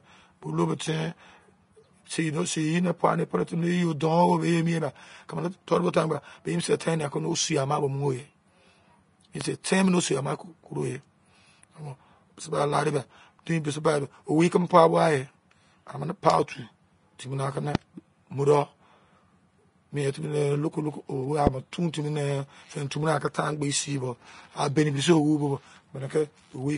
olo ten sei do sei ne pai ne pre timi yo don ome ye mien ba keme ne toro bo tegbela bo ye bo se ten keme si ama mu ye mise ten mene si ama ke mu e mise ten osi ama ke mise bra la de gba dein gbese bi de owei keme pai bo ha ye amene pai timi na ke ne bo dou mien timi ne loko loko koro mi yan mu tun timi nee deni tu wo ke tan gbe si ne bo a beni si owu bo bo amene ke owei